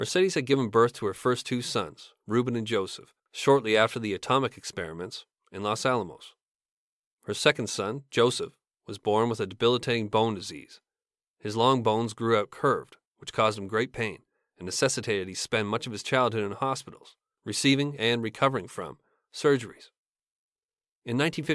Mercedes had given birth to her first two sons, Reuben and Joseph, shortly after the atomic experiments in Los Alamos. Her second son, Joseph, was born with a debilitating bone disease. His long bones grew out curved, which caused him great pain and necessitated he spend much of his childhood in hospitals, receiving and recovering from surgeries. In